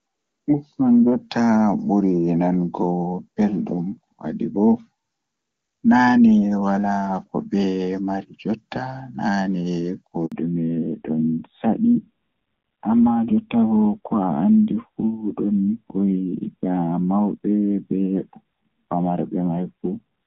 Ɓikkon jotta ɓuri nanugo belɗum Miɗo yiɗi ko moƴƴi yimɓe ɓe doole ɓe yetto nder heɓugol fayde e no ɓuri saare e hokkugo. Kono, ko dume ngal wondi laabi kadi, e tawii konngol ngal hakkunde tofinay goonga.